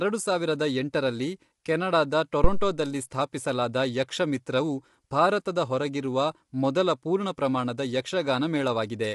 ಎರಡು ಸಾವಿರದ ಎಂಟರಲ್ಲಿ ಕೆನಡಾದ ಟೊರೊಂಟೊದಲ್ಲಿ ಸ್ಥಾಪಿಸಲಾದ ಯಕ್ಷಮಿತ್ರವು ಭಾರತದ ಹೊರಗಿರುವ ಮೊದಲ ಪೂರ್ಣ ಪ್ರಮಾಣದ ಯಕ್ಷಗಾನ ಮೇಳವಾಗಿದೆ.